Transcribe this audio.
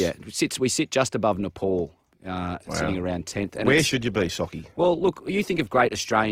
Yeah. We sit, we sit just above Nepal. Uh, wow. Sitting around 10th. Where should you be, Socky? Well, look, you think of great Australian